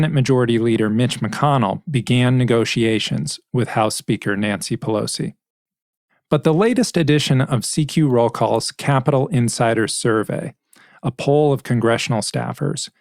Majority Leader Mitch McConnell began negotiations with House Speaker Nancy Pelosi. But the latest edition of CQ Roll Call's Capitol Insider Survey, a poll of congressional staffers,